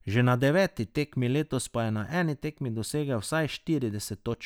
Že na deveti tekmi letos pa je na eni tekmi dosegel vsaj štirideset točk.